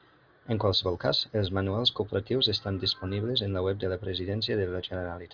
En qualsevol cas, els manuals corporatius estan disponibles en la web de la Presidència de la Generalitat.